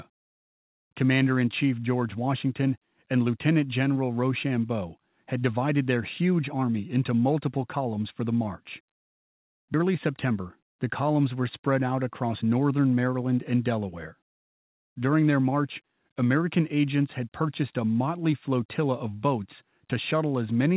Commander in Chief George Washington and Lieutenant General Rochambeau had divided their huge army into multiple columns for the march. early September, the columns were spread out across northern Maryland and Delaware. During their march, American agents had purchased a motley flotilla of boats to shuttle as many